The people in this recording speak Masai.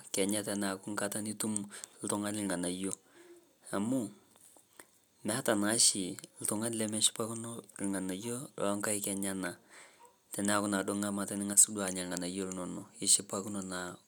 kenya teanaku nkaata nituum ltung'ani lng'anaiyo, amu meeta naashi ltung'ani nimeshipakino lng'anaiyo lo nkaaik enyanak. Tenaaku naa doo ng'amata ning'aas doo anyaa lng'anaiyo linono eshipakino naa